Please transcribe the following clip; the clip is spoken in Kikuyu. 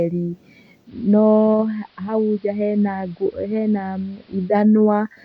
no hau nja hena, hena ithanwa.